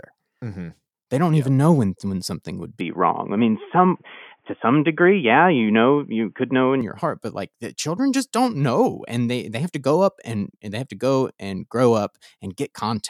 Mm-hmm. They don't yeah. even know when when something would be wrong. I mean, some to some degree, yeah, you know, you could know in your heart, but like the children just don't know, and they they have to go up and, and they have to go and grow up and get context